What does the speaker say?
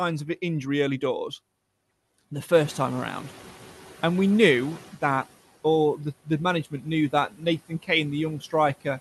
signs of injury early doors the first time around, and we knew that, or the, the management knew that Nathan Kane, the young striker,